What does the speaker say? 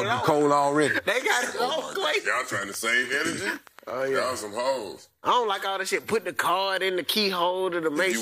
it cold already. They got it all. Oh Y'all trying to save energy? Oh yeah, some hoes. I don't like all that shit. Put the card in the key holder to make main sure